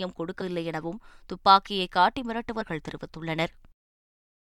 ஊதியம் கொடுக்கவில்லை எனவும் துப்பாக்கியை காட்டி மிரட்டுவதாகவும் அவர்கள் தெரிவித்துள்ளனர்